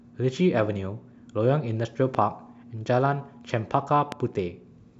Lichi Avenue Loyang Industrial Park and Jalan Chempaka Puteh